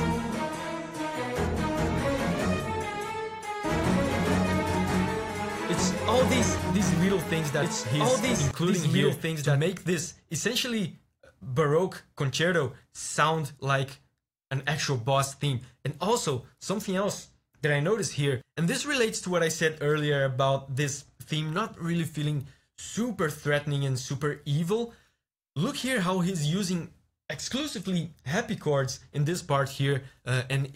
It's all these, these little things that he's including here to make this essentially Baroque concerto sound like an actual boss theme. And also something else that I noticed here, and this relates to what I said earlier about this theme not really feeling super threatening and super evil. Look here how he's using exclusively happy chords in this part here uh, and